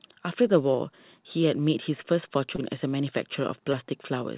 after the war he had made his first fortune as a manufacturer of plastic flowers